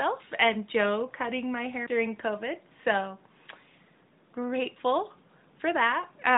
myself and Joe cutting my hair during COVID. So grateful for that.